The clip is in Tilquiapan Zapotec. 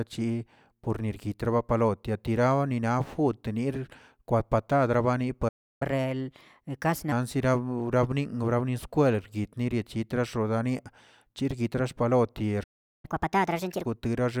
chi por negurta ba parlot yatira ninaf gotenir kwapatad ba reerni parrel kas nansira gurabnig gura bni skwel yitni yirachitrax nodarniaꞌ chirgui traxt kwalotier kwa patad trarchen cherguterachen